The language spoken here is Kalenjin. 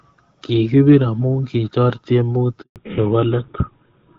Ki kipir amu kichor tiemutik chebo let